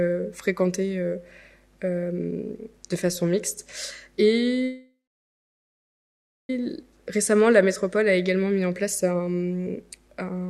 fréquenté de façon mixte. Et récemment, la métropole a également mis en place une